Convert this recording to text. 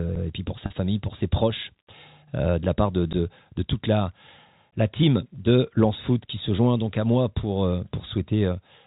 et puis pour sa famille, pour ses proches, de la part de, de, de toute la la team de Lance Foot qui se joint donc à moi pour, euh, pour souhaiter euh,